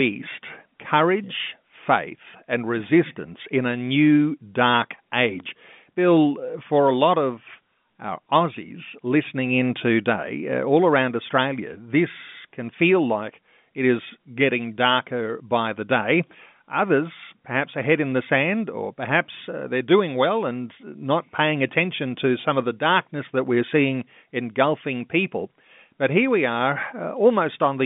Beast Courage, Faith, and Resistance in a New Dark Age. Bill, for a lot of our Aussies listening in today, uh, all around Australia, this can feel like it is getting darker by the day. Others, perhaps a head in the sand, or perhaps uh, they're doing well and not paying attention to some of the darkness that we're seeing engulfing people. But here we are, uh, almost on the